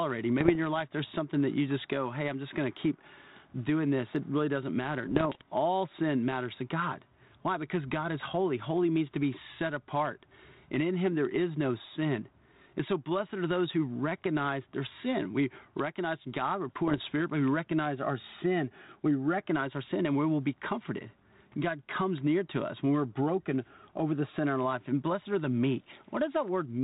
tolerating. Maybe in your life, there's something that you just go, hey, I'm just going to keep doing this. It really doesn't matter. No, all sin matters to God. Why? Because God is holy. Holy means to be set apart and in him there is no sin. And so blessed are those who recognize their sin. We recognize God, we're poor in spirit, but we recognize our sin. We recognize our sin and we will be comforted. God comes near to us when we're broken over the sin in our life. And blessed are the meek. What does that word